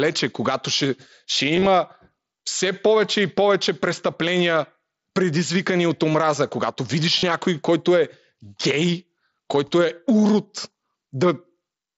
далече, когато ще, ще има все повече и повече престъпления, предизвикани от омраза. Когато видиш някой, който е гей, който е урод, да